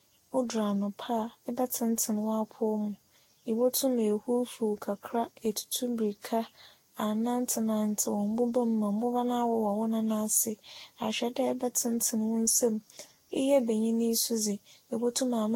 odur anapa a ebɛtsentsen w'apͻw mu. Ibotum ehuruw huruw kakra etutu mbirika anantsew nantsew mboba mu ma mboba no awowͻ wo nan ase ahwɛ dɛ ebɛtsentsen wo nsa mu. Eyɛ banyin yi so dze, ibotum